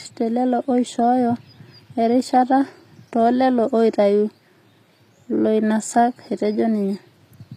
telelo oishooyo erishata toolelo oitayu olainasak," etejo ninye.